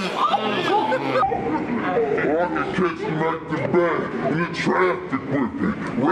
I could catch him at the back in the traffic whipping,